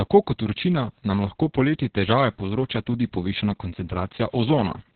Tako kot vročina nam lahko poleti težave povzroča tudi povišana koncentracija ozona.